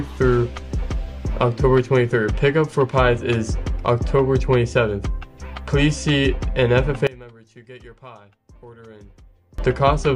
through October 23rd. Pickup for pies is October 27th. Please see an FFA member to get your pie. Order in. The cost of